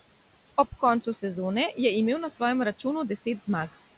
Ob koncu sezone je imel na svojem računu deset zmag.